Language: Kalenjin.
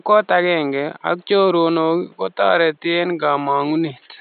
koot agenge ak choronok kotariti eng kamangunet